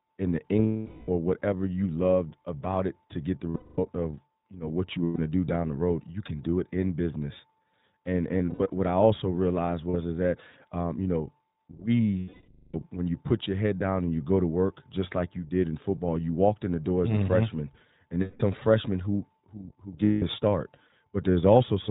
and the or whatever you loved about it to get the result of you know what you were to do down the road you can do it in business and and what what i also realized was is that um, you know we know when you put your head down and you go to work just like you did in football you walked in the door as mm-hmm. a freshman and some freshmen who who who get start but there's also some